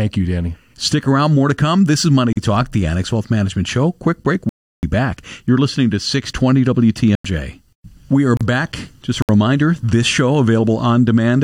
Thank you, Danny. Stick around, more to come. This is Money Talk, the Annex Wealth Management Show. Quick break, we're back. You're listening to 620 WTMJ. We are back. Just a reminder this show available on demand